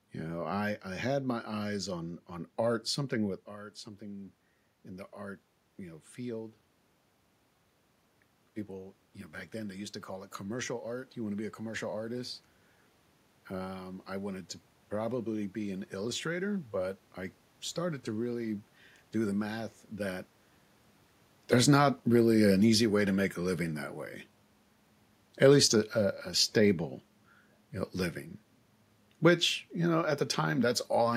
you know, I, I had my eyes on on art, something with art, something in the art, you know, field. People, you know, back then they used to call it commercial art. You want to be a commercial artist. Um, I wanted to probably be an illustrator, but I started to really do the math that there's not really an easy way to make a living that way, at least a, a, a stable you know, living which, you know, at the time, that's all I